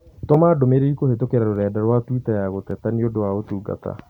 Tũma ndũmĩrĩri kũhĩtũkĩra rũrenda rũa tũita ya gũteta niũundu wa ũtungata